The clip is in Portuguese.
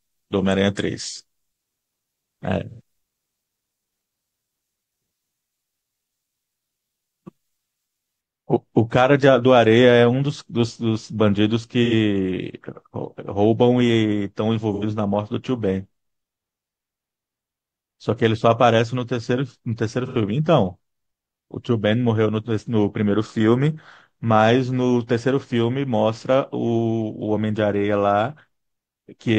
do Homem-Aranha 3. O, o cara de- do Areia é um dos, dos, dos bandidos que rou- roubam e estão envolvidos na morte do Tio Ben. Só que ele só aparece no terceiro, no terceiro filme. Então, o Tio Ben morreu no, te- no primeiro filme, mas no terceiro filme mostra o, o Homem de Areia lá, que